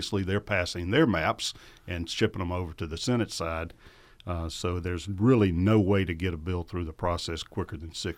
they're passing their maps and shipping them over to the Senate side. Uh, so there's really no way to get a bill through the process quicker than six